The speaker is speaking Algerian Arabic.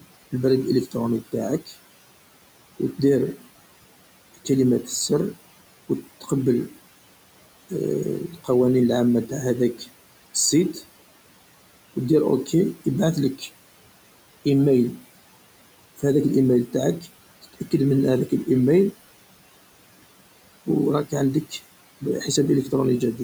البريد الالكترونية تاعك و دير كلمة السر و تقبل القوانين العامة تاع هداك السيت و دير اوكي يبعثلك ايمايل فهذاك الايمايل تاعك تتأكد من هذاك الايمايل و راك عندك حساب إلكتروني